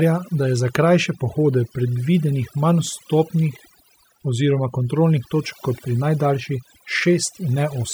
da je za krajše pohode predvidenih manj vstopnih oziroma kontrolnih točk kot pri najdaljši, šest in ne